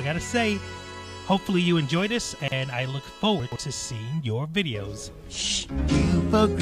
gotta say. Hopefully you enjoy this, and I look forward to seeing your videos. Shh, You for